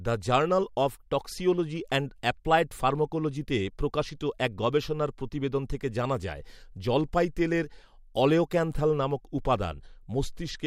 'the journal of toxicology and applied ফার্মাকোলজি'তে প্রকাশিত এক গবেষণার প্রতিবেদন থেকে জানা যায়, জলপাই তেলের অলেওক্যান্থাল নামক উপাদান, মস্তিষ্কের